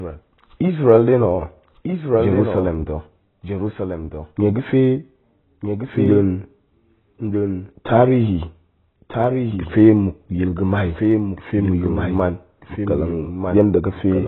isreal nɗe na̱ ho, jerusalem ta̱, nie ga̱fe nɗiin tarihi ga̱fe muk yil ga̱mai, ga̱fe ma̱ yil ma̱ man, ma̱ ƙeleng i, yanda ga̱fe